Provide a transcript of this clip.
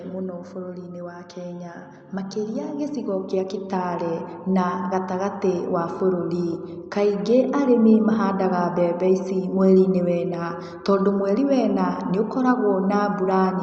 mũno bũrũri-inĩ wa Kenya, makĩria gĩcigo kĩa Kitale na gatagatĩ wa bũrũri, kaingĩ arĩmi mahandaga mbembe ici mweri-inĩ wa ĩna, tondũ mweri wa ĩna nĩũkoragũo na mbũra